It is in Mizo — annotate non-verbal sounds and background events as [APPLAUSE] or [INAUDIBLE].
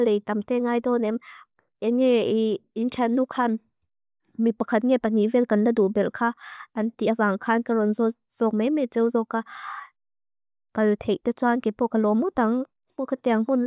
khalei tamte ngaidon, inge [HESITATION] in txannu kãn, min pokat nge pani vel kanadu belka, an tiafang kãn karonso zo mei mei tsewzo ka. [HESITATION] Kalau te ita tsoan kipo kalaumutang, pokat tiang honla